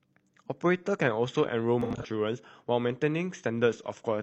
operator can also enrol more children while maintaining standards of quality